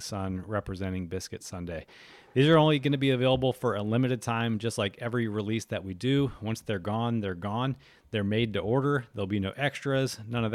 sun representing Biscuit Sunday. These are only going to be available for a limited time, just like every release that we do. Once they're gone, they're gone. They're made to order. There'll be no extras, none of